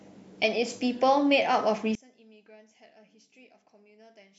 and its people made up of recent immigrants had a history of communal